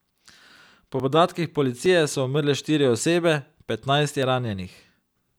Po podatkih policije so umrle štiri osebe, petnajst je ranjenih.